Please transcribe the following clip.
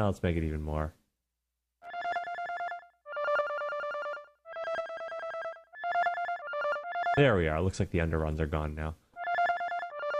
let's make it even more. There we are. Looks like the underruns are gone now.